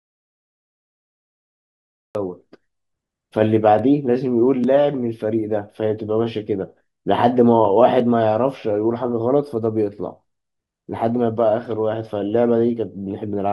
دوت فاللي بعديه لازم يقول لاعب من الفريق ده فهي تبقى ماشيه كده لحد ما واحد ما يعرفش يقول حاجه غلط فده بيطلع لحد ما بقى آخر واحد فاللعبة دي كانت بنحب